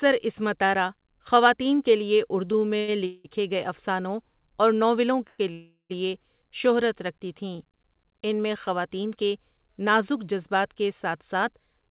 عصمت آرا خواتین کے لیے اردو میں لکھی گئے افسانوں اور ناولوں کے لیے شہرت رکھتی تھیں ان میں خواتین کے نازک جذبات کے ساتھ ساتھ